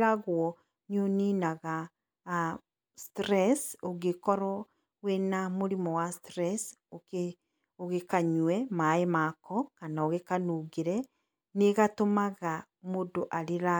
nĩ ũninaga stress ũngĩkorwo wĩna mũrimũ wa stress, ũgĩkanyue maĩ mako, kana ũgĩkanungĩre nĩ gatũmaga mũndũ a relax